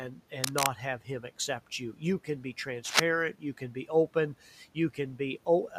and not have him accept you. You can be transparent, you can be open, you can be oh, uh,